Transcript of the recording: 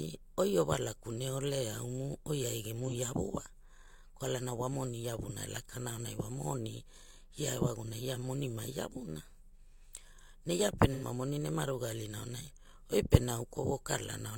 oi owala gune ole aumu oi ai gemu iova wa kwalana wa moni iavuna e lakana aunai wa moni ia ewguna ia moni ma iavuna e lakana auna wa moni ia ewaguna ia moni ma iavuna ne ia pene ma monina ema ruga alu a aunai oi pe nu kwana okalana